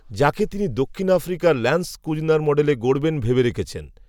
যাঁকে তিনি দক্ষিণ আফ্রিকার ল্যান্স ক্লূজনার মডেলে গড়বেন ভেবে রেখেছেন